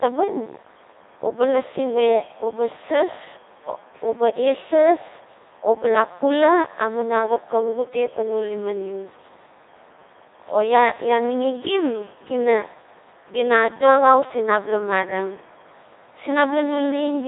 taban u ba lasi we uba sas, uba esas uba la pula a muina axap xa xuxute pan no liman u. O ya ya nixi gim gina gina adodo axau sin abala mareng, sin abala no leng